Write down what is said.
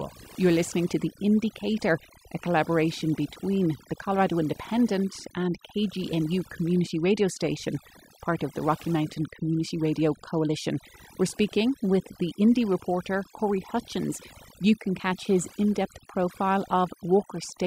well. You're listening to The Indycator, a collaboration between the Colorado Independent and KGNU Community Radio Station part of the Rocky Mountain Community Radio Coalition. We're speaking with the indie reporter Corey Hutchins you can catch his in depth profile of Walker